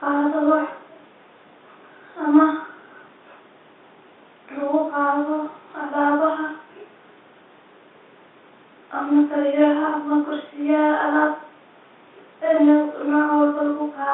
qado wax ama lagu qado alabaha ama kursiyaha ama alab ayu noc walba lagu